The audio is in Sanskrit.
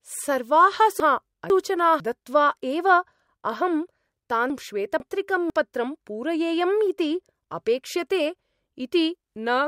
सर्वाः सूचनाः अदत्त्वा एव अहं तांत्रिकं श्वेतपत्रं पूरयेयमिति अपेक्ष्यते इति न